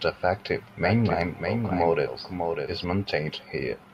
of active mainline locomotives is maintained here.